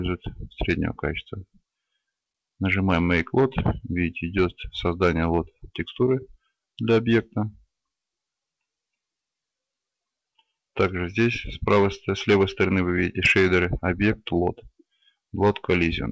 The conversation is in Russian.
среднего качества. Нажимаем Make Load. Видите, идет создание лот текстуры для объекта. Также здесь с, правой, с левой стороны вы видите шейдеры объект лот. Lot Collision.